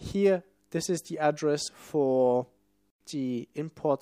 Here this is the address for the import